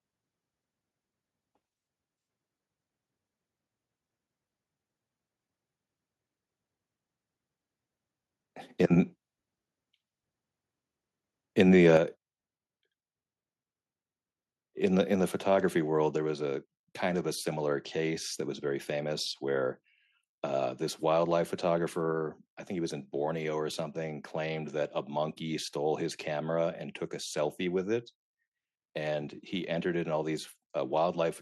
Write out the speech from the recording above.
in in the uh, in the in the photography world, there was a kind of a similar case that was very famous where uh, this wildlife photographer, I think he was in Borneo or something, claimed that a monkey stole his camera and took a selfie with it, and he entered it in all these uh, wildlife